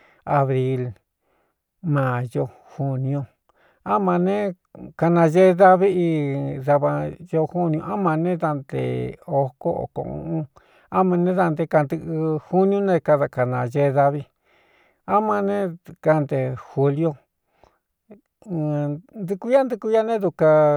abril maño jūniu á maā ne kanañee davi i davañoo júniu á ma ne da nte ocó oko ūꞌun á ma né da nté kantɨꞌɨ juniu na é kada kanañee davi á ma né kante jūlio n ntɨkuiá ntɨku ia ne duka